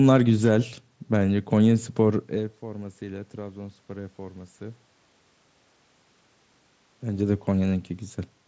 Bunlar güzel. Bence Konyaspor E formasıyla Trabzonspor E forması. Bence de Konya'nınki güzel.